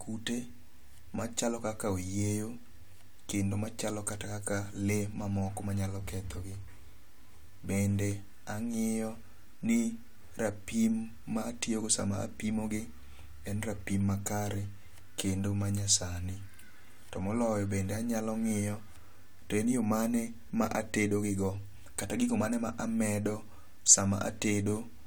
kute, machalo kaka oyieyo,, kendo machalo kata le manyalo kethogi. Bende angi'yo ni rapim ma atiyogodo sama apimogi en rapim makare kendo manyasani, to moloyo bende anyalo ngi'yo to en yo mane ma otedogigo kata gigo mane ma amedo sama atedo